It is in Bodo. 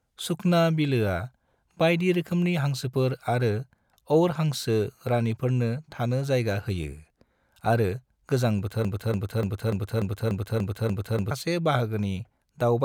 सुखना बिलोआ बायदि रोखोमनि हांसोफोर आरो और हांसो रानिफोरनो थानो जायगा होयो आरो गोजां बोथोराव माखासे बाहागोनि